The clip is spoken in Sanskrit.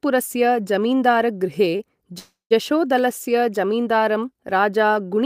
शेरपुरस्य जमीन्दारगृहे जशोदलस्य जमीन्दारं राजा